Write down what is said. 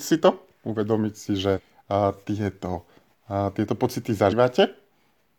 si to, uvedomiť si, že tieto, tieto pocity zažívate.